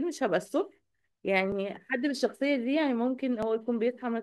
مش هبقى الصبح يعني حد بالشخصيه دي يعني ممكن هو يكون بيصحى